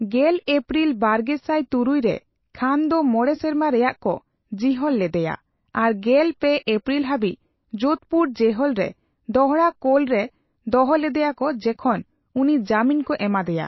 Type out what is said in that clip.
ᱜᱮᱞ ᱮᱯᱯᱨᱤᱞ ᱵᱟᱨᱜᱮᱥᱟᱭ ᱛᱩᱨᱩᱭ ᱨᱮ, ᱠᱷᱟᱱ ᱫᱚ ᱢᱚᱬᱮ ᱥᱮᱨᱢᱟ ᱨᱮᱭᱟᱜ ᱠᱚ ᱡᱤᱦᱚᱞ ᱞᱮᱫᱮᱭᱟ ᱟᱨ ᱜᱮᱞ ᱯᱮ ᱮᱯᱯᱨᱤᱞ ᱦᱟᱹᱵᱤᱡᱽ ᱡᱳᱫᱷᱯᱩᱨ ᱡᱮᱦᱚᱞ ᱨᱮ ᱫᱚᱲᱦᱟ ᱠᱳᱞ ᱨᱮ ᱫᱚᱦᱚ ᱞᱮᱫᱮᱭᱟᱠᱚ ᱡᱮᱠᱷᱚᱱ ᱩᱱᱤ ᱡᱟᱹᱢᱤᱱ ᱠᱚ ᱮᱢᱟᱫᱮᱭᱟ